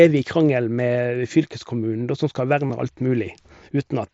evig krangel med Fylkeskommunen, da, som skal verne alt mulig uten at